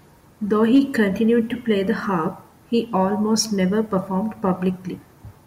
Though he continued to play the harp, he almost never performed publicly.